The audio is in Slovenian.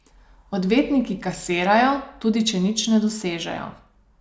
Odvetniki kasirajo, tudi če nič ne dosežejo.